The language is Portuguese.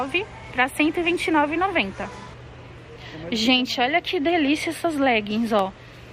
para 129,90. Gente, olha que delícia essas leggings, ó.